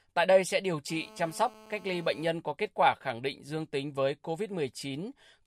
Tại đây sẽ điều trị, chăm sóc, cách ly bệnh nhân có kết quả khẳng định dương tính với COVID-19,